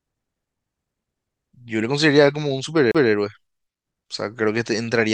Yo le consideraría como un superhéroe. O sea, creo que te- entraría